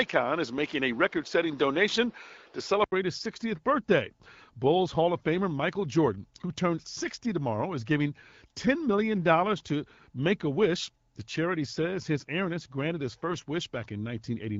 icon is making a record setting donation to celebrate his 60th birthday. Bulls Hall of Famer Michael Jordan, who turned 60 tomorrow, is giving $10 million to Make a Wish. The charity says his airness granted his first wish back in 1989